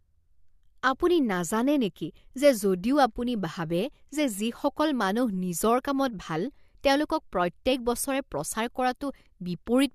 আপুনি নাজানে নেকি যে যদিও আপুনি ভাবে যে যিসকল মানুহ নিজৰ কামত ভাল তেওঁলোকক প্ৰত্যেক বছৰে প্ৰচাৰ কৰাটো বিপৰীতমুখী